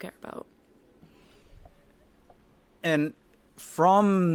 care about and from